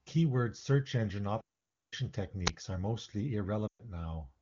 Keyword search engine optimization techniques are mostly irrelevant now.